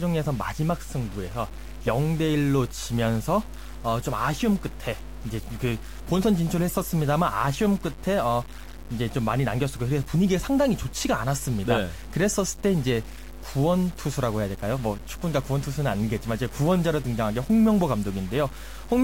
예선 마지막 승부에서 0대 1로 지면서 어, 좀 아쉬움 끝에 이제 그 본선 진출했었습니다만 을 아쉬움 끝에 어 이제 좀 많이 남겼었고 그래서 분위기가 상당히 좋지가 않았습니다. 네. 그랬었을 때 이제 구원 투수라고 해야 될까요? 뭐 축구니까 구원 투수는 아니겠지만 이제 구원자로 등장하게 홍명보 감독인데요.